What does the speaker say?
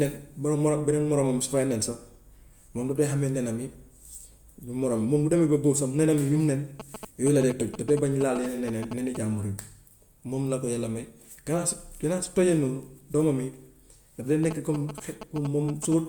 nen beneen beneen moromam su fay nen sax moom dafay xàmme nenam yi. Moom moom bu demee ba bóof sax nenam yi yu mu nen yooyu la dee toj dafay bañ laal neneen nenu jàmbur yi moom la ko yàlla may. Ganaar su ganaar su tojee noonu doomam yi dafay nekk comme xet moom su